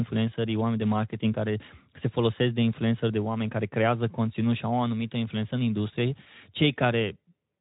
influencerii, oameni de marketing care se folosesc de influencer, de oameni care creează conținut și au o anumită influență în industrie, cei care